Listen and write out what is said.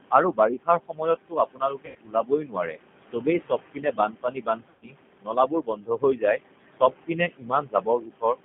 আৰু বাৰিষাৰ সময়ততো আপোনালোকে ওলাবই নোৱাৰে চবেই চবপিনে বানপানী বানপানী নলাবোৰ বন্ধ হৈ যায় চবপিনে ইমান জাবৰ-জোথৰ